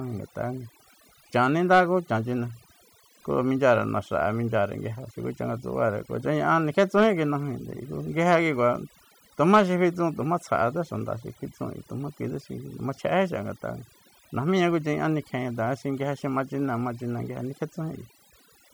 ngat'a chan nindá ku cha chine ku minchyare naxa'e michyare nguije xukucha nga tsubare kuacha ñaáni nikjetsunjí kui najmi nguije kikua tumá xi fitsun tuma tsja'etsé xanda xi fitsun ayi tuma kui xi machji'éjí xi'a ngat'a najmíña kucha ña'a nikjienña tanga xi nguije xi machinée ma chine nguije nikjetsunji